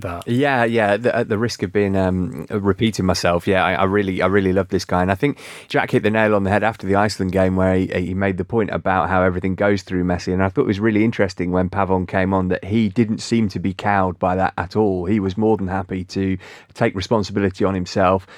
about. Yeah, yeah. The, at uh, the risk of being um, repeating myself, yeah, I, I, really, I really love this guy, and I think Jack hit the nail on the head after the Iceland game where he, he made the point about how everything goes through Messi, and I thought it was really interesting when Pavon came on that he didn't seem to be cowed by that at all. He was more than happy to take responsibility on himself,